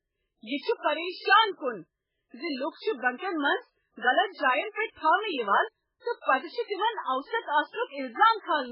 یہ چھ پریشان کن ز لوٗکھ چھ بنٛکن منٛز غلط جاین پٮ۪ٹھ تھاونہٕ یوان تہٕ پتہٕ چھ تِمن اوسط آسنک الزام كھالنہٕ